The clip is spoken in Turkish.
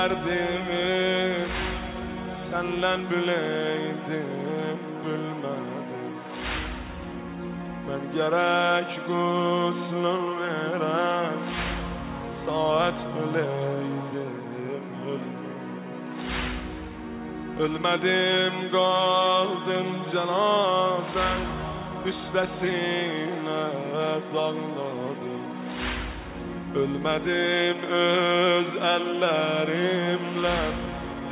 dərdimi Sənlən biləydim, bilmədim Mən gərək quslum verən Saat öləydim, ölmədim Ölmədim, qaldım cənazən Üstəsinə dağladım Ölmedim öz ellerimle